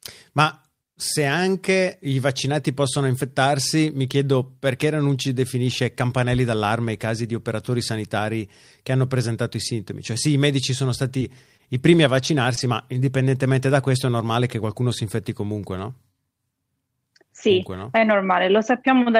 Ma se anche i vaccinati possono infettarsi, mi chiedo perché non ci definisce campanelli d'allarme i casi di operatori sanitari che hanno presentato i sintomi. Cioè sì, i medici sono stati i primi a vaccinarsi, ma indipendentemente da questo è normale che qualcuno si infetti comunque, no? Sì, è normale, lo sappiamo dall'inizio,